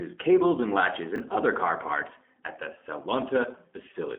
cables and latches and other car parts at the Salonta facility.